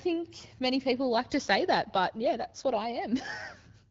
think many people like to say that, but yeah, that's what I am.